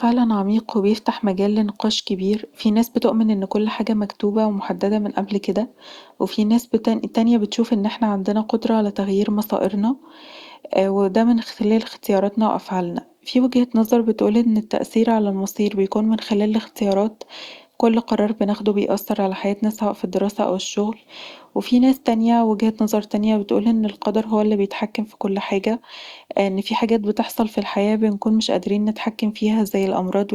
فعلاً عميق وبيفتح مجال لنقاش كبير. فيه ناس بتؤمن إن كل حاجة مكتوبة ومحدده من قبل كده وفيه ناس تانية بتشوف إن إحنا عندنا قدرة على تغيير مصائرنا وده من خلال اختياراتنا وأفعالنا، فيه وجهة نظر بتقول ان التأثير على المصير بيكون من خلال الاختيارات كل قرار بناخده بيأثر على حياتنا، سواء في الدراسة، او الشغل، وفيه ناس تانيه وجهة نظر تانيه بتقول ان القدر هو اللي بيتحكم في كل حاجه ان فيه حاجات بتحصل في الحياه بنكون مش قادرين نتحكم فيها زي الامراض